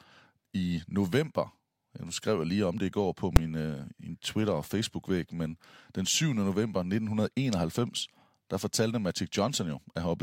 i november Øh, nu skrev jeg lige om det i går på min, øh, min Twitter- og Facebook-væg, men den 7. november 1991, der fortalte Magic Johnson jo, at han var